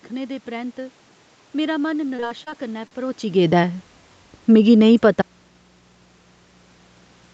दिक्खने दे परैंत्त, मेरा मन नराशा कन्नै भरोची गेदा ऐ। मिगी नेईं पता